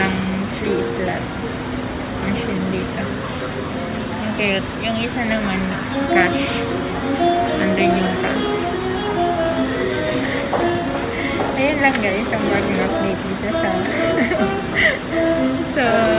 tree is that machine dito. Yung cute. Yung isa naman, cash. Andun yung cash. Ayun lang guys, ang bagong update dito sa so